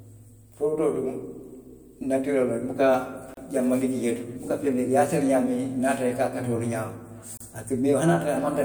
Folooto duŋ, natireloo loŋ, i buka janbandi ki jee to; i buka feŋ ki jee. I ye a sene ňaamiŋ, niŋ a menta i ka a kati wo le ňaama. A se mee, hani a ye a tara maŋ tara